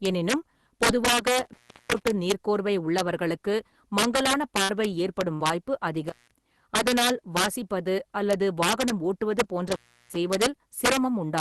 எனினும், பொதுவாக நீர்க்கோர்வை உள்ளவர்களுக்கு மங்கலான பார்வை ஏற்படும் வாய்ப்பு அதிகம், அதனால் வாசிப்பது அல்லது வாகனம் ஓட்டுவது போன்றவற்றைச் செய்வதில் சிரமம்